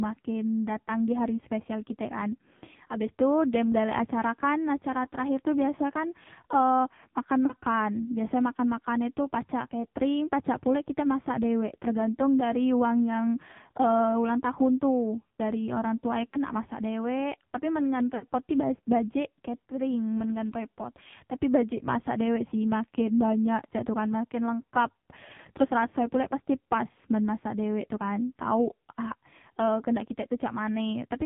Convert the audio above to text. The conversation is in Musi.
makin datang di hari spesial kitek kan abes tu dem galek acara kan acara terakhir e tu biaso e kan e makan makan biaso e makan makan e tu pacak ketring pacak pulek kitek masak dewek tergantong dari wang yang e ulang taon tu dari orang tua ek kan nak masak dewek tapi men gan ngerepoti bas bajek ketring man gan repot tapi bajik masak dewek sih maken banyak cak tu kan maken lengkap terus rasoepulek pasti pas men masak dewek tu kan tauk hak e kendak kite tu cak mane tapi